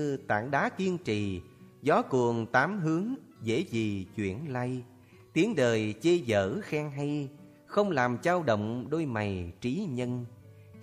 tảng đá kiên trì gió cuồng tám hướng dễ gì chuyển lay tiếng đời chê dở khen hay không làm trao động đôi mày trí nhân